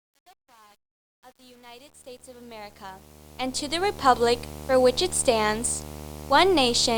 to the flag of the United States of America and to the republic for which it stands, one nation,